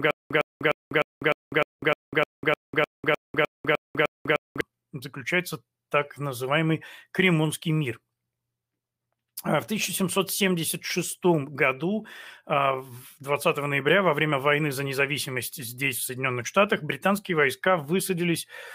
Заключается так называемый Кремонский мир. А в 1776 году, 20 а, ноября, во время войны за независимость здесь, в Соединенных Штатах, британские войска высадились